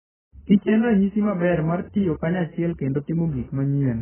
kich en ranyisi maber mar tiyo kanyachiel kendo timo gik manyien.